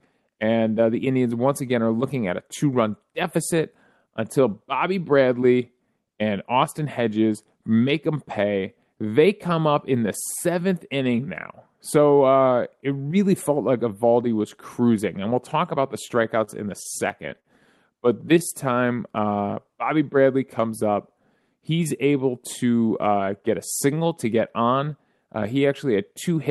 And uh, the Indians once again are looking at a two run deficit until Bobby Bradley and Austin Hedges make them pay. They come up in the seventh inning now. So uh, it really felt like Eovaldi was cruising, and we'll talk about the strikeouts in a second. But this time, uh, Bobby Bradley comes up. He's able to uh, get a single to get on. Uh, he actually had two